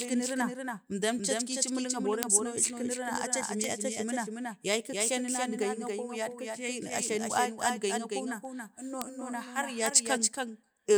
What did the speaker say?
əjlakiniri na əmdam cackaci miling aboran əjlakiniri no aca jlini, aca jlimi na, yay kək jtamin adgayik akwo, jtanin adgayik akwo na əno, ənno na, har yac kang